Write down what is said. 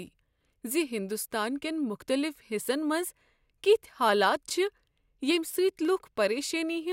زِ ہندوستان کین مختلف حصن منز کِیتھۍ حالات چھ ییمہ سۭتۍ لکھ پریشٲنی